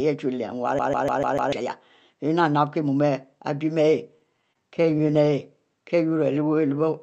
chu leh nwarr ileshie nap nap kie mu ihieh ari binn hay kie ari unn ari hay kie yuu leh belglo